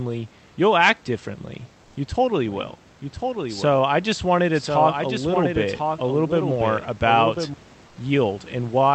differently, you'll act differently. You totally will. So I just wanted to talk a little bit, a little bit more about yield and why